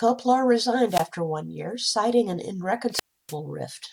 Koplar resigned after one year, citing an irreconcilable rift.